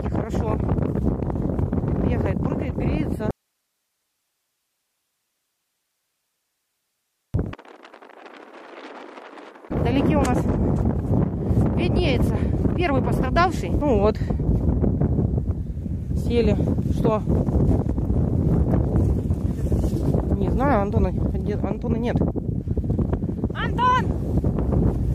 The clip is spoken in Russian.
прыгает, прыгает, греется. Вдалеке у нас виднеется первый пострадавший. Ну вот, сели, что? Не знаю, Антона, Антона нет.